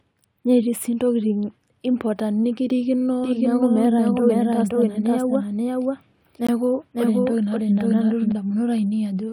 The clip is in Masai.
netii sii intokitin important nikirikino neaku, meeta etoki nitaas nena niyawua . Neaku ore etoki ina nalotu indamunot ainei ajo